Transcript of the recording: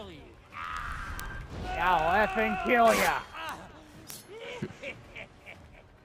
you. I'll effing kill ya.